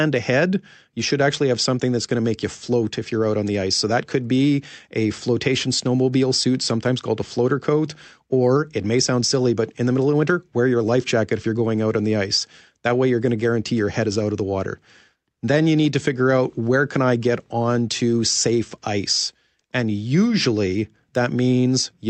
ahead, you should actually have something that's going to make you float if you're out on the ice. So that could be a flotation snowmobile suit, sometimes called a floater coat, or it may sound silly, but in the middle of winter, wear your life jacket if you're going out on the ice. That way you're going to guarantee your head is out of the water. Then you need to figure out where can I get onto safe ice and usually that means you